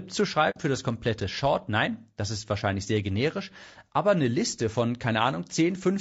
zu schreiben für das komplette Short, nein, das ist wahrscheinlich sehr generisch, aber eine Liste von, keine Ahnung, 10,